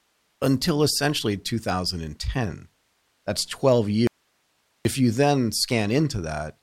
until essentially 2010. That's 12 years. if you then scan into that